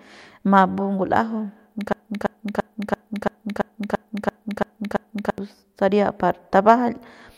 ma mbu ngul'ajau pus saria pa tabajail